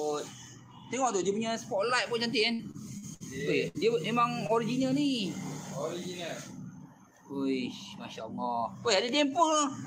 Tengok tu dia punya spotlight pun cantik kan yeah. Dia memang original ni Original Wuih, Masya Allah. Wuih, ada damper ke?